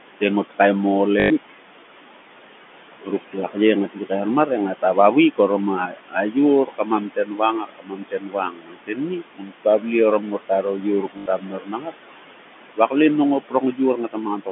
te ngot kaem o olemik ruk lakyei ngat gi kaehar mar he ngota vavaik orom a yor ka mamten vang ka mamte n vang nang tennik ngom ktua vle orom ngorta ro yor ruk ngota mnor mang ngar. va kle nang o ptong yor ngata